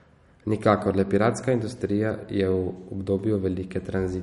Nikakor, le piratska industrija je v obdobju velike